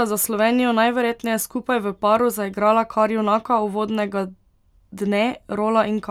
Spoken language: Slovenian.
za Slovenijo najverjetneje skupaj v paru zaigrala kar junaka uvodnega dne, Rola in